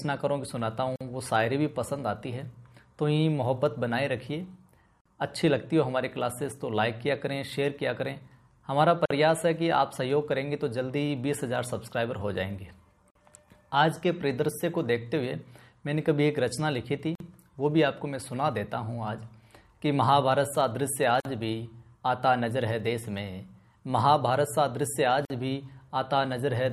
रचना करों की सुनाता हूँ वो शायरी भी पसंद आती है तो यही मोहब्बत बनाए रखिए अच्छी लगती हो हमारे क्लासेस तो लाइक किया करें शेयर किया करें हमारा प्रयास है कि आप सहयोग करेंगे तो जल्दी ही बीस हज़ार सब्सक्राइबर हो जाएंगे आज के परिदृश्य को देखते हुए मैंने कभी एक रचना लिखी थी वो भी आपको मैं सुना देता हूँ आज कि महाभारत सा दृश्य आज भी आता नज़र है देश में महाभारत सा दृश्य आज भी आता नज़र है